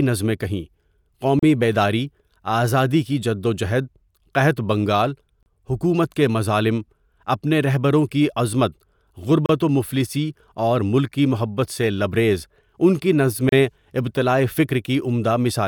نظمیں کہی قومی بیداری، آزادی کی جدوجہد ، قحط بنگال، حکومت کے مظالم، اپنے رہبروں کی عظمت، غربت و مفلسی اور ملکی محبت سے لبریز ان کی نظمیں ابتلاءفکر کی عمدہ مثالیں